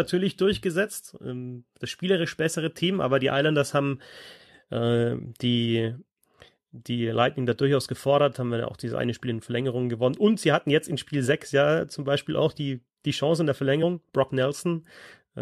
natürlich durchgesetzt, ähm, das spielerisch bessere Team, aber die Islanders haben äh, die, die Lightning da durchaus gefordert, haben wir ja auch dieses eine Spiel in Verlängerung gewonnen und sie hatten jetzt in Spiel 6 ja zum Beispiel auch die, die Chance in der Verlängerung, Brock Nelson, äh,